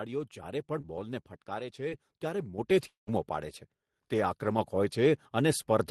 ખેલાડીઓ જ્યારે પણ બોલને ફટકારે છે, ત્યારે મોટેથી બૂમો પાડે છે, તે આક્રમક હોય છે અને